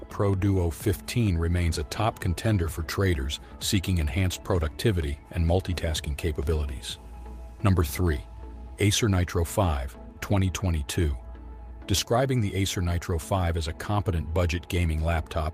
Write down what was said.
Pro Duo 15 remains a top contender for traders seeking enhanced productivity and multitasking capabilities. Number 3. Acer Nitro 5 2022 Describing the Acer Nitro 5 as a competent budget gaming laptop